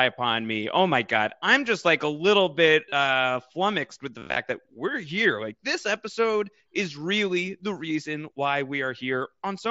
upon me. Oh my god, I'm just like a little bit uh, flummoxed with the fact that we're here. Like this episode is really the reason why we are here on so